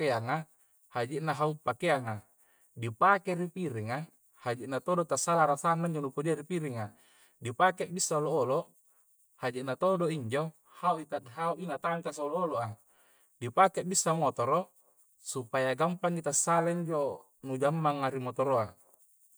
pakeanga haji'na hau' pakeanga dipakae ri piringa haji'na todo tassala rasanna injo nu kodia rassana ri piringa. dipakai bissa olo-olo haji' na todo injo haui' ta haui' na tangkasa olo-olo a di pakai bissa motoro supaya gamapangi tassala injo nujammanga ri motoroa